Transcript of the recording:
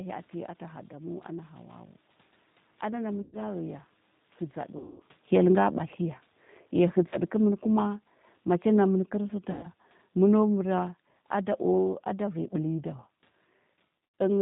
hya atə təwa adamu ana hawawu. A da namən nga ghəya hədzaɗə hyel nga ɓatliya, ya hədzaɗə kəmən kuma, macha namən kərista, məno məra a da əo a da ghəya ɓələ nyi da wa. Əngho